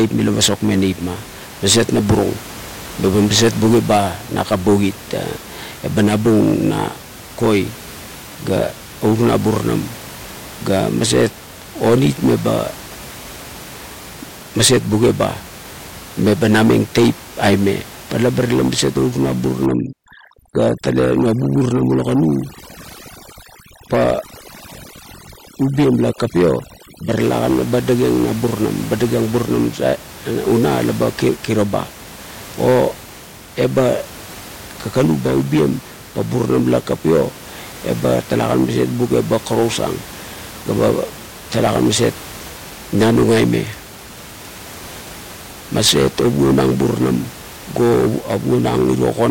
teip mila pasokmeng neip ma, maset naburung meba maset bugu ba nakap ba kit ga eba nabung na koi ga oruknang burunam ga maset onit me ba maset bugu ba meba na meng teip oume pa la ba tale nuabu burunam ula kanu pa ubien la kakapio ba talekan dakieng na burunam, ba dakieng burunam nasait una la ba kiro ba o laba kakanu ba ubien pa burunam la kakapio eba talekan maset bugu ba korousang ga ba talekan maset nanung aime maset ovuonang burunam ovuonang kon